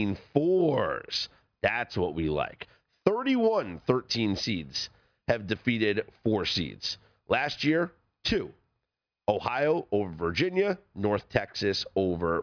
fours. That's what we like. 31 13 seeds have defeated four seeds. Last year, two. Ohio over Virginia, North Texas over